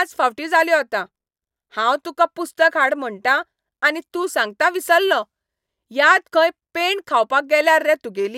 फावटी जाल्यो आतां. हांव तुका पुस्तक हाड म्हणटां, आनी तूं सांगता विसल्लों. याद खंय पेंण खावपा गेल्यार रे तुगेली?